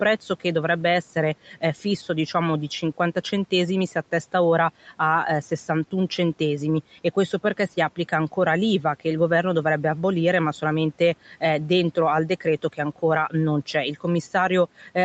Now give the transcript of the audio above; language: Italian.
prezzo che dovrebbe essere eh, fisso diciamo di 50 centesimi si attesta ora a 61 eh, centesimi e questo perché si applica ancora l'IVA che il governo dovrebbe abolire ma solamente eh, dentro al decreto che ancora non c'è il commissario eh,